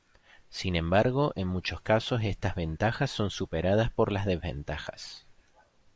Sin embargo, en muchos casos estas ventajas son superadas por las desventajas.